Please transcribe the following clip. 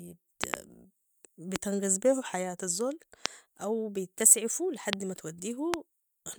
بتنقذ بيهو حياة الزول أو بتسعفو لحدي ما توديهو